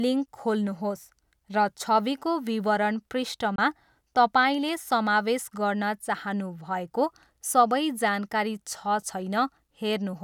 Link खोल्नुहोस् र छविको विवरण पृष्ठमा तपाईँले समावेश गर्न चाहनुभएको सबै जानकारी छ छैन, हेर्नुहोस्।